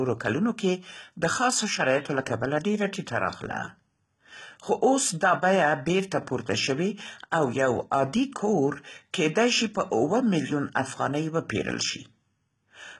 کلونو کې د خاصو شرایطو له کبله ډېره ټیټه راغله. خو اوس دا بیه بېرته پورته شوې او یو عادي کور کېدای شې په اوه ملیون افغانۍ وپېرل شي.